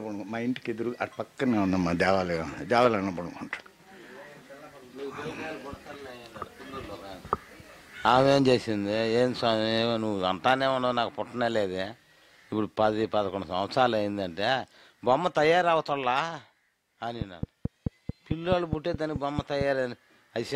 మా ఇంటికి ఎదురు అటు పక్కనే ఉన్నాం మా దేవాలయం దేవాలయం పడుకుంటాడు ఆమెం చేసింది ఏం స్వామి నువ్వు అంతానే ఉన్నావు నాకు పుట్టనే లేదే ఇప్పుడు పది పదకొండు సంవత్సరాలు అయిందంటే బొమ్మ తయారవుతాడులా అని నన్ను పిల్లోళ్ళు పుట్టే దానికి బొమ్మ తయారని అది